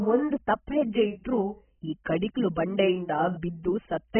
ಒಂದ್ ತಪ್ಪ್ ಹೆಜ್ಜೆ ಇಟ್ರೂ ಈ ಕಡಿಕಲು ಬಂಡೆಯಿಂದ ಬಿದ್ದು ಸತ್ತೇ